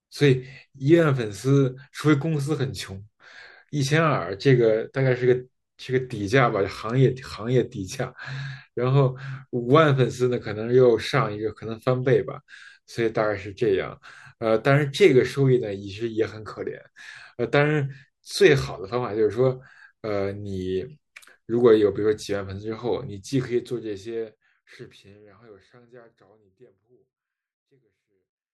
所以医万粉丝，除非公司很穷，一千二这个大概是个是个底价吧，行业行业底价。然后五万粉丝呢，可能又上一个，可能翻倍吧，所以大概是这样。呃，但是这个收益呢，其实也很可怜。呃，当然最好的方法就是说，呃，你如果有比如说几万粉丝之后，你既可以做这些视频，然后有商家找你店铺，这个是